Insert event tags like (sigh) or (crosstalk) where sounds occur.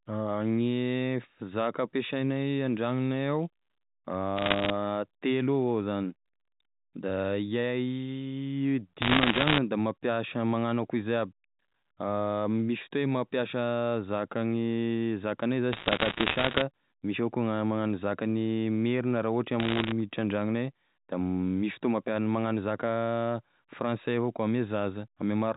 (hesitation) Gne zaka ampiasaignay andragnonay ao, (hesitation) telo avao zany da iahy dimy an-dragno zany da mampiasa magnano akoa izay aby, (hesitation) misy fotoa iahy mampiasa zakane zakanay zash zaka antesaka, misy avao koa magnano zakan'ny merina raha ohatry hoe amign'olo miditry andragnonay da misy fotoa mampiasa magnano zaka fransay avao koa ame zaza ame marao.